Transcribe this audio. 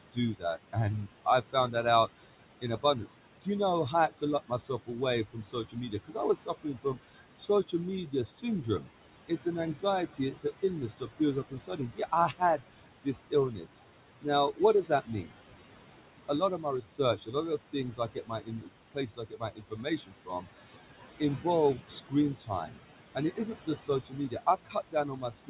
do that. And I found that out in abundance. Do you know I had to lock myself away from social media? Because I was suffering from social media syndrome. It's an anxiety, it's an illness that builds up inside you. Yeah, I had this illness. Now, what does that mean? A lot of my research, a lot of things I get my places I get my information from, involve screen time. And it isn't just social media. I cut down on my screen